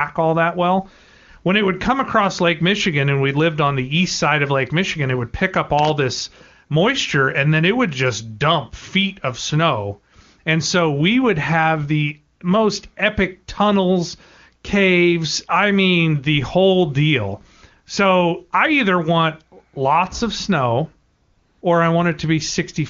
all that well when it would come across Lake Michigan and we lived on the east side of Lake Michigan, it would pick up all this moisture and then it would just dump feet of snow. And so we would have the most epic tunnels, caves, I mean, the whole deal. So I either want lots of snow or I want it to be 65